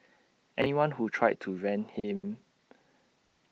anyone who tried to rent him